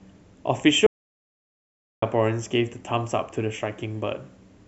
official Singaporeans gave the thumbs up to the striking bird